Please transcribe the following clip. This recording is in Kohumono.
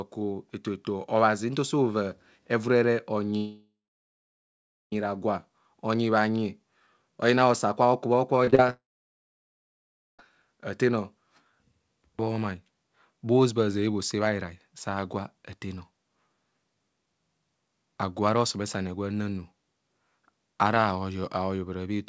roku eto- oho-ɛto, obhaʒi nta osa ova evurere onyi ragnia, onyi bhanyi, oyina hosaa kwa hokubho, kwe oja atten o. Bhumai oyina ntara bhoʒeb rase bha bhirsi attạạno. Osom esani gwa ananu ara ayobhere bho